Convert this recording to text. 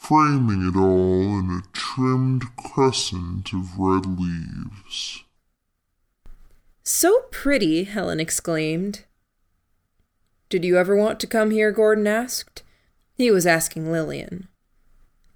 framing it all in a trimmed crescent of red leaves. So pretty, Helen exclaimed. Did you ever want to come here? Gordon asked. He was asking Lillian.